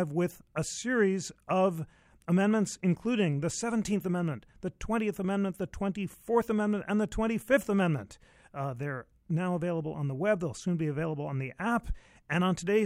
with a series of amendments, including the 17th Amendment, the 20th Amendment, the 24th Amendment, and the 25th Amendment. Uh, they're now available on the web. They'll soon be available on the app. And on today's